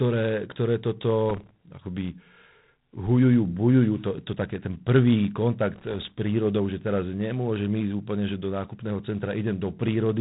ktoré, ktoré toto akoby hujujú, bujujú, to, to také ten prvý kontakt s prírodou, že teraz nemôžem ísť úplne, že do nákupného centra idem do prírody,